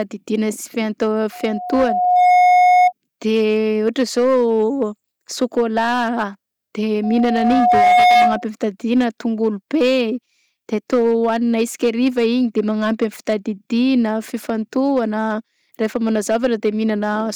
fitadidiagna sy fianto- fiantohana de ôhatra zao sôkôla de mihignana agniny de afaka magnampy amy fitadidiagna; tongolo be; de tô hohagnina iseky ariva igny de magnampy amy fitadidina, fifantoana rehefa manao zavatra de mihignana